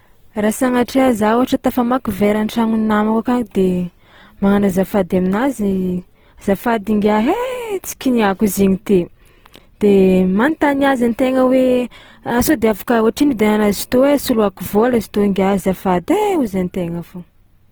Raha sagnatria za ôhatra tafamaky vera an-tragnon'ny namako aka de magnano azafady aminazy: azafady ngiahy ai! Tsy kiniàko izy igny teo, de manontany azy an-tegna hoe: a sao de afaka ohatrino vidiananazy tô ai soloàko vôla izy to ingiahy azafady ai, hozy an-tegna foagna.